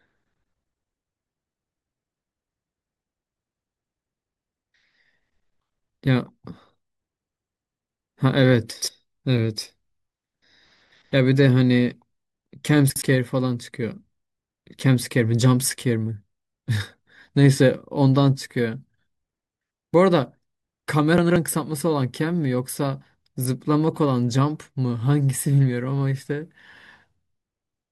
Ya ha evet evet ya bir de hani jump scare falan çıkıyor. Jump scare mi jump scare mi? Neyse ondan çıkıyor. Bu arada kameranın kısaltması olan cam mi yoksa zıplamak olan jump mı hangisi bilmiyorum ama işte